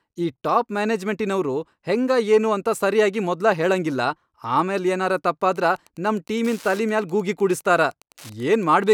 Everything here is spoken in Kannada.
ಈ ಟಾಪ್ ಮ್ಯಾನೆಜ್ಮೆಂಟಿನವ್ರು ಹೆಂಗ ಏನು ಅಂತ ಸರೀ ಆಗಿ ಮೊದ್ಲ ಹೇಳಂಗಿಲ್ಲಾ ಆಮ್ಯಾಲ್ ಏನರೆ ತಪ್ಪಾದ್ರ ನಮ್ ಟೀಮಿನ್ ತಲಿ ಮ್ಯಾಲ್ ಗೂಗಿ ಕೂಡಸ್ತಾರ, ಏನ್ ಮಾಡ್ಬೇಕ್